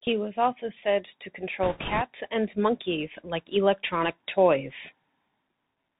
He was also said to control cats and monkeys like electronic toys.